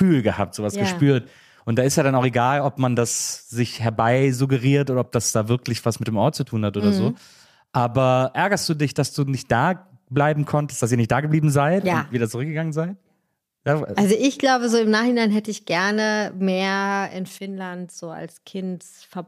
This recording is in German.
gehabt, sowas gespürt und da ist ja dann auch egal, ob man das sich herbei suggeriert oder ob das da wirklich was mit dem Ort zu tun hat oder mhm. so. Aber ärgerst du dich, dass du nicht da bleiben konntest, dass ihr nicht da geblieben seid ja. und wieder zurückgegangen seid? Also ich glaube, so im Nachhinein hätte ich gerne mehr in Finnland so als Kind verbracht,